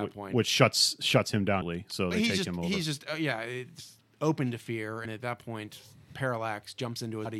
that Wh- point. Which shuts shuts him down completely. So they he's take just, him over. he's just uh, yeah. It's, open to fear, and at that point, Parallax jumps into his body